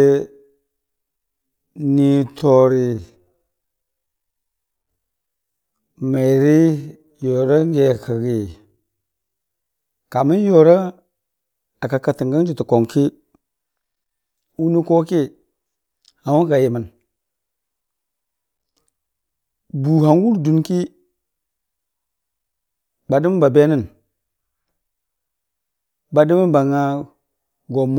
ni tori mairi yorangi a kaggu kamən yora kakka təngang jʊtə kwangki wunii koki n'hangʊ ka yəmən, buu n'hangʊ rə dunki ba dəmən ba benən ba dəmən ba nga go